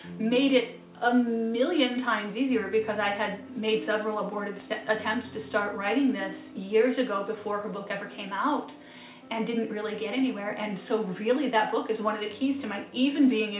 mm-hmm. made it a million times easier because I had made several abortive attempts to start writing this years ago before her book ever came out and didn't really get anywhere. And so really that book is one of the keys to my even being